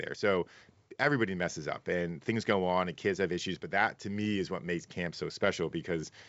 there. So everybody messes up and things go on and kids have issues. But that to me is what makes camp so special because